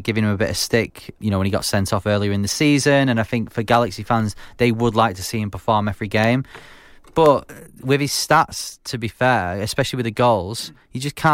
giving him a bit of stick, you know, when he got sent off earlier in the season. And I think for Galaxy fans, they would like to see him perform every game. But with his stats, to be fair, especially with the goals, you just